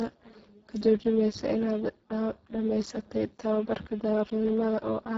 ka turjumeysa inaad dhameysatay tababarka darawalnimada oo